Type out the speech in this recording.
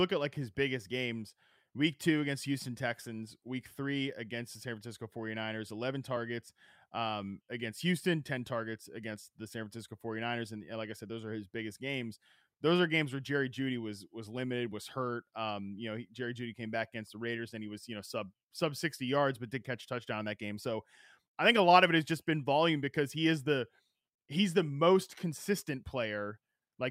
look at like his biggest games week two against Houston Texans, week three against the San Francisco 49ers, 11 targets um, against Houston, 10 targets against the San Francisco 49ers. And like I said, those are his biggest games. Those are games where Jerry Jeudy was was limited, was hurt. Um, you know, he, Jerry Jeudy came back against the Raiders and he was, you know, sub sub 60 yards, but did catch a touchdown that game. So I think a lot of it has just been volume because he is the he's the most consistent player, like